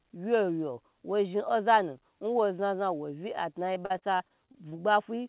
weo weo wo zhn ozan nwo zawo vi adnayi basa bugba fuyi